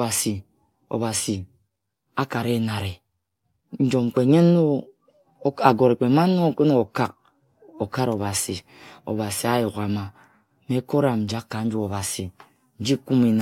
Obasi, Obasi akara enare. Njom kpe пуin na, аgore kpe mman na okin okak okare Obasi, Obasi ayuka mma-mme ekoran njak ka nju Obasi riji kume na